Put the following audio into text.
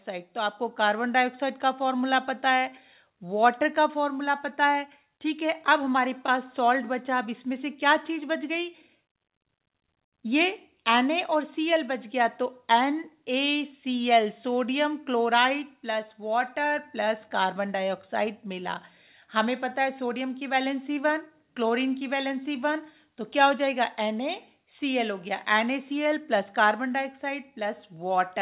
तो आपको carbon dioxide का फॉर्मूला पता है वाटर का फॉर्मूला पता है ठीक है अब हमारे पास सॉल्ट बचा अब इसमें से क्या चीज़ बच गई ये एन ए और सी एल बच गया तो N A C L sodium chloride plus water plus carbon dioxide मिला हमें पता है सोडियम की वैलेंसी वन क्लोरीन की वैलेंसी वन तो क्या हो जाएगा एन ए सी एल हो गया N A C L plus carbon dioxide plus water